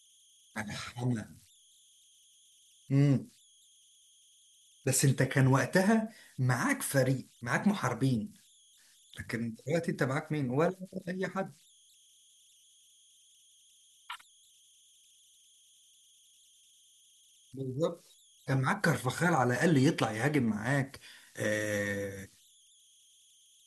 يعني حملة امم بس انت كان وقتها معاك فريق معاك محاربين لكن دلوقتي انت معاك مين ولا اي حد بالظبط كان معاك كارفاخال على الاقل يطلع يهاجم معاك آه